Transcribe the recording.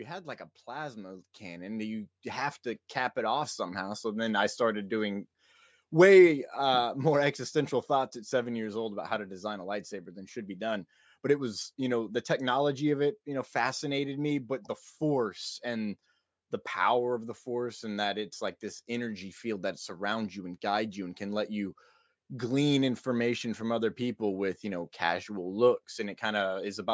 had like a plasma cannon, you have to cap it off somehow. So then I started doing way uh, more existential thoughts at seven years old about how to design a lightsaber than should be done. But it was, you know, the technology of it, you know, fascinated me, but the force and the power of the force and that it's like this energy field that surrounds you and guides you and can let you glean information from other people with you know casual looks and it kind of is about